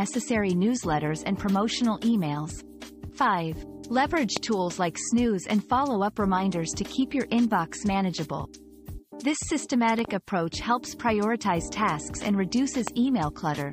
unnecessary newsletters and promotional emails. 5. Leverage tools like snooze and follow-up reminders to keep your inbox manageable. This systematic approach helps prioritize tasks and reduces email clutter,